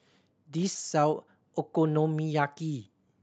this sell Okonomiyaki